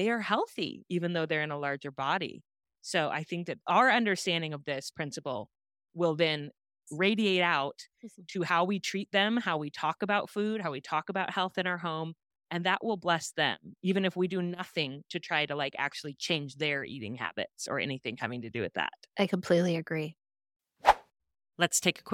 they are healthy, even though they're in a larger body. So I think that our understanding of this principle will then radiate out mm-hmm. to how we treat them, how we talk about food, how we talk about health in our home, and that will bless them even if we do nothing to try to like actually change their eating habits or anything having to do with that. I completely agree. Let's take a